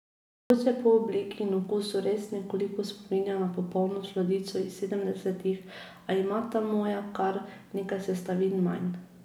Mogoče po obliki in okusu res nekoliko spominja na popolno sladico iz sedemdesetih, a ima ta moja kar nekaj sestavin manj ...